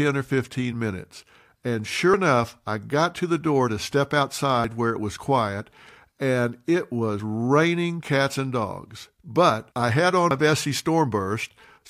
10 or 15 minutes. And sure enough, I got to the door to step outside where it was quiet, and it was raining cats and dogs. But I had on my Vessi Stormburst,